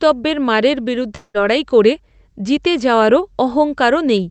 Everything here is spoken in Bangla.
ভবিতব্যের মারের বিরুদ্ধে লড়াই করে জিতে যাওয়ারও অহঙ্কারও নেই